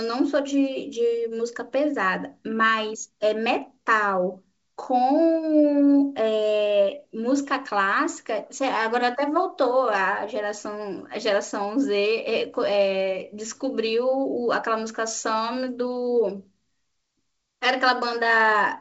não sou de, de música pesada, mas é metal com é, música clássica. Cê- Agora até voltou a geração, a geração Z é, co- é, descobriu o- aquela música Some do. Era aquela banda